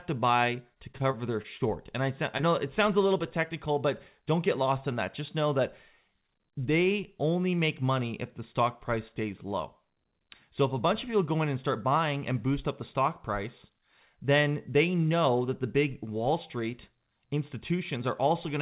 to buy to cover their short. And I, I know it sounds a little bit technical, but don't get lost in that. Just know that they only make money if the stock price stays low. So if a bunch of people go in and start buying and boost up the stock price, then they know that the big Wall Street institutions are also going